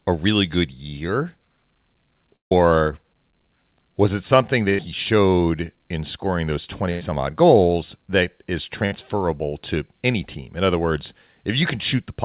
a really good year or was it something that he showed in scoring those 20 some odd goals that is transferable to any team? In other words, if you can shoot the